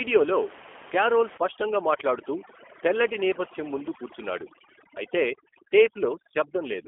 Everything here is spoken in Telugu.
వీడియోలో, కారోల్ స్పష్టంగా మాట్లాడుతూ తెల్లటి నేపథ్యం ముందు కూర్చున్నాడు, అయితే టేప్లో శబ్దం లేదు.